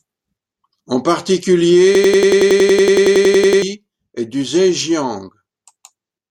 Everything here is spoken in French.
En particulier l'Anhui et du Zhejiang.